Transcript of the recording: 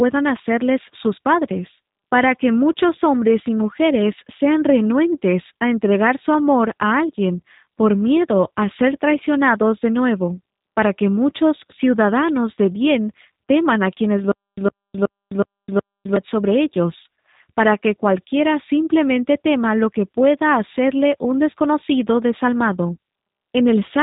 puedan hacerles sus padres, para que muchos hombres y mujeres sean renuentes a entregar su amor a alguien por miedo a ser traicionados de nuevo, para que muchos ciudadanos de bien teman a quienes los sobre ellos, para que cualquiera simplemente tema lo que pueda hacerle un desconocido desalmado. En el Salmo